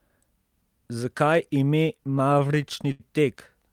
Zakaj ime Mavrični tek?